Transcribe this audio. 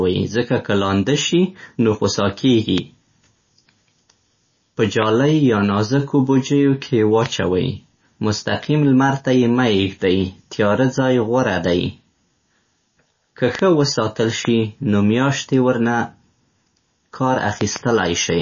ځکه که لانده شي؛ نو خوسا کېږي. په جالۍ یا نازکو بوجیو کې یې واچوئ. مستقیم لمر ته يې مه ایږدئ، تیاره ځای غوره دی. که ښه وساتل شي، نو میاشتې ورنه کار اخيستلای شی.